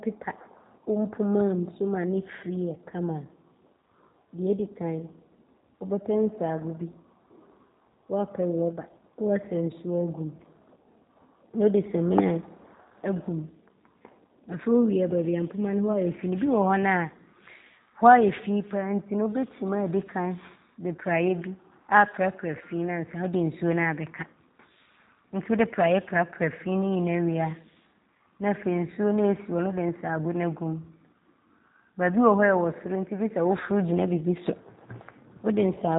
wopepa wo mpomaa mu so ma ne firi yɛ kama a, deɛ ɔdi kan wobɛpɛ nsaago bi, ne woaapɛ rɔba ne woasa nsuo agum ne wode samina gum. Afei wowie a baabi mpomaa no hɔ ayɛ fii no, bi wɔ hɔ no a, hɔ aayɛ fii pa ara nti wobɛtim aadi kan de praeɛ bi aaprapra fii no ansa wode nsuo no aabɛka nti wode praeɛ prapra fii no nyinaa wie a, na afei nsuo no a ɔsi hɔ no wode nsaago no agum. Baabi wɔ hɔ a ɔwɔ soro nti gye sɛ woforo gyina bibi so. Wode nsaago